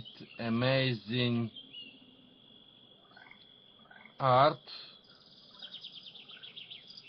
amazing art